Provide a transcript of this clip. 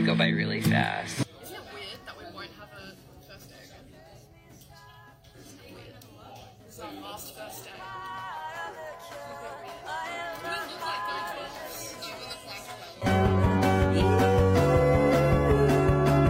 go by really fast. Isn't it weird that we won't have a first day last first day.